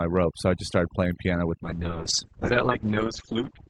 my rope. So I just started playing piano with my nose. Is my, that like nose flute?